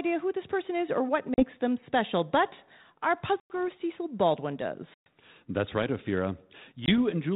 idea who this person is or what makes them special, but our puzzle Cecil Baldwin does. That's right, Ophira. You and